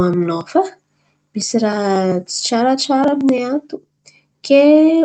aminô fa misy raha tsy tsara tsara aminay ato. Ke